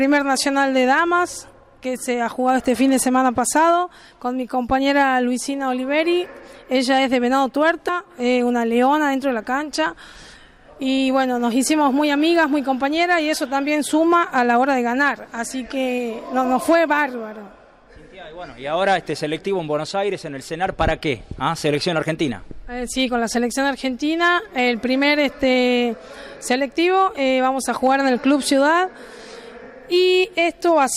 primer nacional de damas que se ha jugado este fin de semana pasado con mi compañera Luisina Oliveri. Ella es de Venado Tuerta, eh, una leona dentro de la cancha. Y bueno, nos hicimos muy amigas, muy compañeras y eso también suma a la hora de ganar. Así que no, nos fue bárbaro y bueno, y ahora este selectivo en Buenos Aires, en el CENAR, ¿para qué? ¿Ah? Selección Argentina. Eh, sí, con la selección argentina, el primer este, selectivo, eh, vamos a jugar en el Club Ciudad. Y esto va a